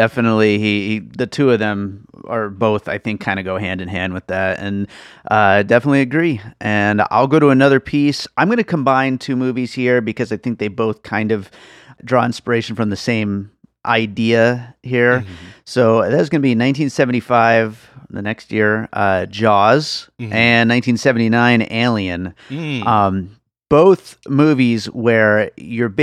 definitely. He, he, the two of them are both, I think, kind of go hand in hand with that, and uh, definitely agree. And I'll go to another piece. I'm going to combine two movies here because I think they both kind of draw inspiration from the same idea here. Mm-hmm. So that's going to be 1975, the next year, uh, Jaws, mm-hmm. and 1979, Alien. Mm. Um, both movies where you're